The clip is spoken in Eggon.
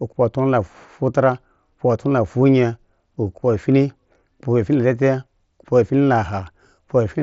okpo anyen